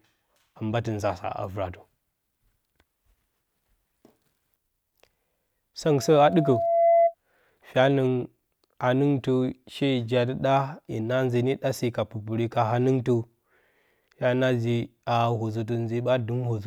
a mbatɨ nza sa a vɨratə səngtu səa ɗɨkə fyanəng ha nɨngtɨ she je a dɨ ɗa, hye na nze nee dɨ ɗase ka pirpire ka ha nɨngtə hya na nze a haa wozətə, nze ɓa ɗɨm